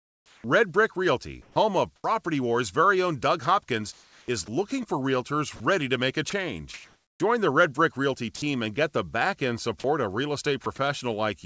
Red Brick Realty, home of Property War's very own Doug Hopkins, is looking for realtors ready to make a change. Join the Red Brick Realty team and get the back end support a real estate professional like